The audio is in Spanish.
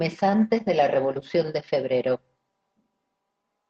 mes antes de la Revolución de Febrero.